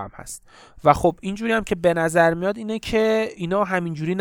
هم هست و خب اینجوری هم که به نظر میاد اینه که اینا همینجوری